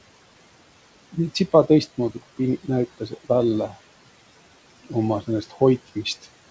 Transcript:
Nii et tsipa tõistmuudu ku piniq näütäseq vällä umma säänest hoitmist.